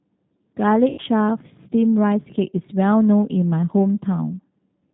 Garlic Chives Steamed Rice Cake is well known in my hometown